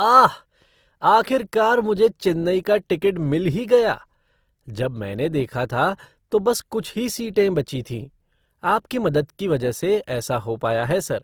आह! आखिरकार मुझे चेन्नई का टिकट मिल ही गया। जब मैंने देखा था, तो बस कुछ ही सीटें बची थीं। आपकी मदद की वजह से ऐसा हो पाया है, सर।